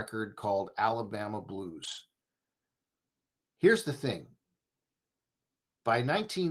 record called Alabama Blues. Here's the thing by